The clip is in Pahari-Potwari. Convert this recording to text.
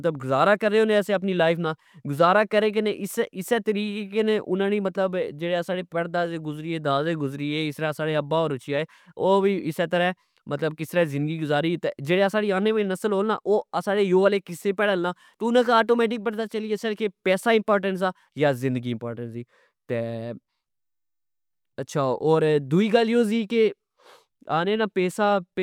مطلب گزارا کرنے ہونے سیا اپنی لائف نا ۔گزارا کرے کنی اسہ طریقے کنی مطلب جیڑے ساڑےپردادے گزری گے دادے گزری گے اسرہ ساڑے ابا ار اچیھی آئے او وی اسہ ترہ مطلب کسرہ زندگی گزاری تہ جیڑی ساڑی آنے والی نسل ہو نا او ساڑے یو والے قصے پڑہ نا انا کی آٹومیٹک پتا چلی گچھہ کہ پیسا امپورٹینٹ سا یا زندگی امپورٹینٹ سی تہ۔ ہور دؤئی گل یو سی کہ آکھن نا پیسا